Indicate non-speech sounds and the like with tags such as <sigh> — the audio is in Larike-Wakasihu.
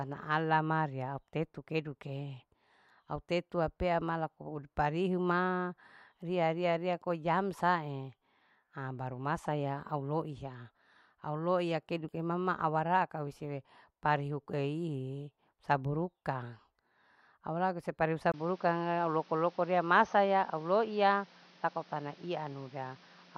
tana ala ma ria au tetu keduke au tetua pea ma laku ama parihu ma ria. ria. ria koi jam sae ha baru masaya au loiya. au loiya keduke mama awaraka <unintelligible> parihuk <unintelligible> sabuiruka au laku au loko. loko ria masa ya au loiya. laku ta ianu ria